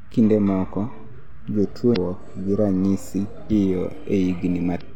Kinde moko, jotuo lokruok gi ranyisi piyo e higni